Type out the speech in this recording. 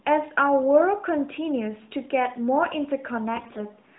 as our world continues to get more interconnected